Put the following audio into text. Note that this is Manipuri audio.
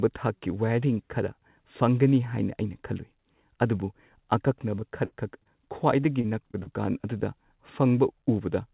ꯊꯥꯛꯀꯤ ꯋꯥꯏꯌꯔꯤꯡ ꯈꯔ ꯐꯪꯒꯅꯤ ꯍꯥꯏꯅ ꯑꯩꯅ ꯈꯜꯂꯨꯏ, ꯑꯗꯨꯕꯨ ꯑꯀꯛꯅꯕ ꯈꯔꯈꯛ ꯈ꯭ꯋꯥꯏꯗꯒꯤ ꯅꯛꯄ ꯗꯨꯀꯥꯟ ꯑꯗꯨꯗ ꯐꯪꯕ ꯎꯕꯗ